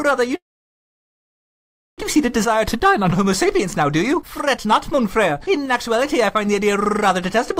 brother, you deep-seated desire to dine on Homo sapiens now, do you? Fret not, mon frere. In actuality, I find the idea rather detestable.